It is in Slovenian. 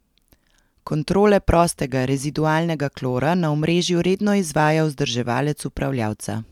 Kontrole prostega rezidualnega klora na omrežju redno izvaja vzdrževalec upravljavca.